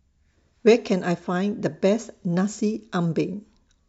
Where Can I Find The Best Nasi Ambeng